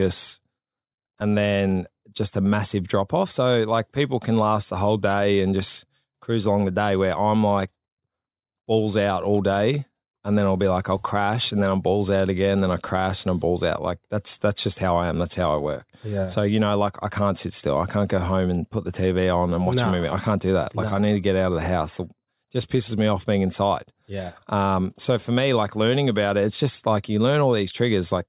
and then just a massive drop off. So like people can last the whole day and just cruise along the day where I'm like balls out all day and then I'll be like I'll crash and then I'm balls out again, then I crash and I'm balls out. Like that's that's just how I am. That's how I work. Yeah. So you know, like I can't sit still. I can't go home and put the TV on and watch no. a movie. I can't do that. Like no. I need to get out of the house. just pisses me off being inside. Yeah. Um. So for me, like learning about it, it's just like you learn all these triggers. Like,